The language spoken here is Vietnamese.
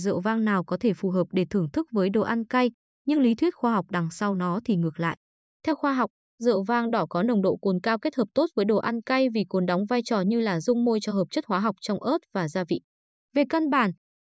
rượu vang nào có thể phù hợp để thưởng thức với đồ ăn cay, nhưng lý thuyết khoa học đằng sau nó thì ngược lại. Theo khoa học, rượu vang đỏ có nồng độ cồn cao kết hợp tốt với đồ ăn cay vì cồn đóng vai trò như là dung môi cho hợp chất hóa học trong ớt và gia vị. Về căn bản,